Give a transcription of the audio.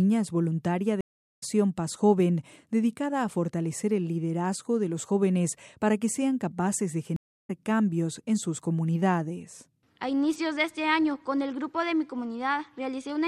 niña es voluntaria de agrupación Paz Joven, dedicada a fortalecer el liderazgo de los jóvenes para que sean capaces de generar cambios en sus comunidades. A inicios de este año, con el grupo de mi comunidad, realicé una